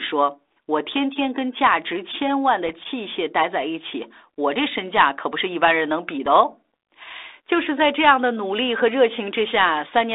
说：“我天天跟价值千万的器械待在一起，我这身价可不是一般人能比的哦。”就是在这样的努力和热情之下，三年